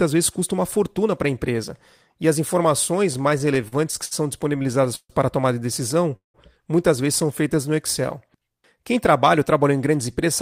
vezes custam uma fortuna para a empresa. E as informações mais relevantes que são disponibilizadas para a tomada de decisão muitas vezes são feitas no Excel. Quem trabalha ou trabalhou em grandes empresas